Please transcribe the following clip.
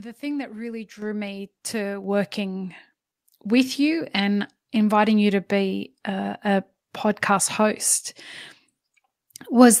The thing that really drew me to working with you and inviting you to be a, a podcast host was